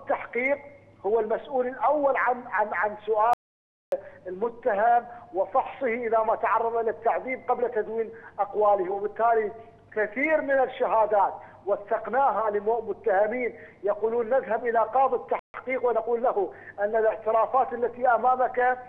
التحقيق هو المسؤول الأول عن عن عن سؤال المتهم وفحصه إذا ما تعرض للتعذيب قبل تدوين أقواله وبالتالي كثير من الشهادات وثقناها لمتهمين يقولون نذهب إلى قاضي التحقيق ونقول له أن الاعترافات التي أمامك